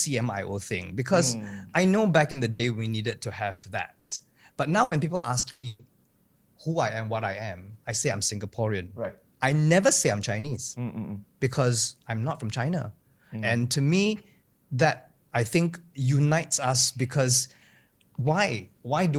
CMIO thing because mm. I know back in the day we needed to have that, but now when people ask me who I am, what I am, I say I'm Singaporean. Right. I never say I'm Chinese Mm-mm. because I'm not from China, mm. and to me that I think unites us because why why do